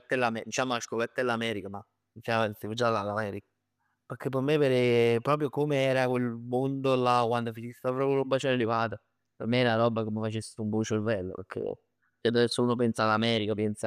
dell'America. Diciamo la scoperta dell'America, ma già stev già là l'America. Pecchè p' me verè proprio comm era quel mondo là, quando Cristoforo Colombo c'è arrivat, p' me è 'na roba cà m' facess zumbà 'o cervello, pecchè ceh adesso uno pensa 'a l'America, pensa